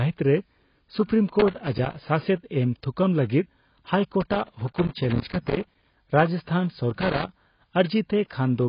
ᱥᱟᱹᱦᱤᱛᱨᱮ supreme court ᱟᱡᱟᱜ ᱥᱟᱥᱮᱛ ᱮᱢ ᱛᱷᱩᱠᱟᱹᱢ ᱞᱟᱹᱜᱤᱫ ᱦᱟᱭᱠᱳᱴᱨᱴᱟᱜ ᱦᱩᱠᱩᱢ ᱪᱮᱹᱞᱮᱹᱧᱡᱽ ᱠᱟᱛᱮ ᱨᱟᱡᱚᱥᱛᱷᱟᱱ ᱥᱚᱨᱠᱟᱨᱟᱜ ᱟᱹᱨᱡᱤᱛᱮ ᱠᱷᱟᱱᱫᱚ